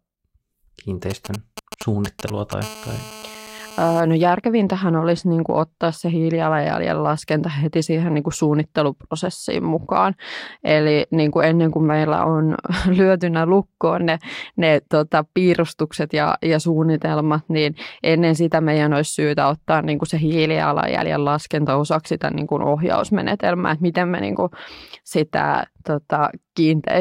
kiinteistön suunnittelua tai, tai Öö, no järkevintähän olisi niin kuin ottaa se hiilijalanjäljen laskenta heti siihen niin kuin suunnitteluprosessiin mukaan. Eli niin kuin ennen kuin meillä on lyötynä lukkoon ne, ne tota, piirustukset ja, ja suunnitelmat, niin ennen sitä meidän olisi syytä ottaa niin kuin se hiilijalanjäljen laskenta osaksi sitä niin kuin ohjausmenetelmää, että miten me niin kuin sitä tota, kiinteistöä